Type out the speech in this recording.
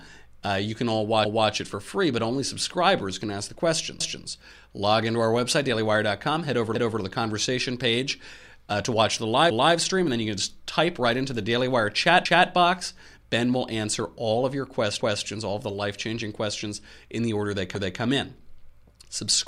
Uh, you can all watch it for free, but only subscribers can ask the questions. Log into our website, dailywire.com, head over to the conversation page uh, to watch the live stream, and then you can just type right into the Daily Wire chat box Ben will answer all of your questions, all of the life changing questions in the order they come in. Subscribe